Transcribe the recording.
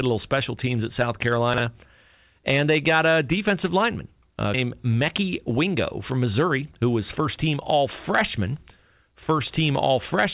a little special teams at South Carolina. And they got a defensive lineman, a named Mekhi Wingo from Missouri, who was first team all freshman. First team all freshman.